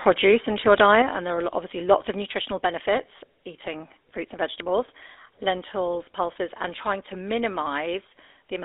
produce into your diet and there are obviously lots of nutritional benefits eating fruits and vegetables lentils pulses and trying to minimize the